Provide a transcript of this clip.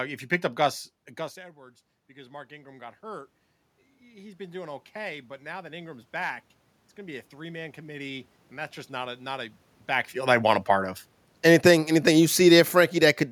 if you picked up Gus Gus Edwards because Mark Ingram got hurt, he's been doing okay, but now that Ingram's back, it's going to be a three man committee, and that's just not a not a backfield I want a part of. Anything, anything you see there, Frankie, that could